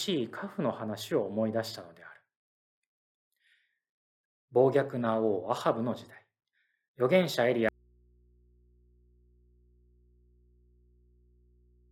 しいカフの話を思い出したのである。暴虐な王アハブの時代、預言者エリ